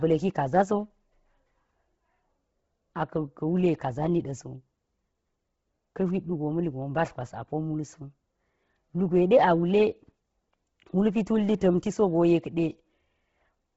ba̱lki kaza so aka wule kazo niɗa sa ka hwit duge mali gonwo mbetl gwas a ho multo. Lugwe daawale wulpi tulli tamtisogo yek ɗe